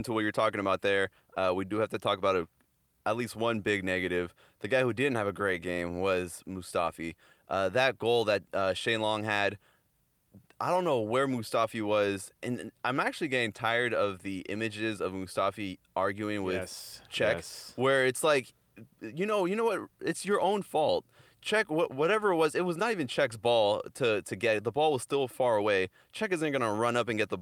into what you're talking about there. Uh, we do have to talk about a, at least one big negative. The guy who didn't have a great game was Mustafi uh, that goal that uh, Shane Long had. I don't know where Mustafi was, and I'm actually getting tired of the images of Mustafi arguing with yes, Cech, yes. where it's like, you know, you know what? It's your own fault. Cech whatever it was. It was not even Cech's ball to to get it. The ball was still far away. Cech isn't gonna run up and get the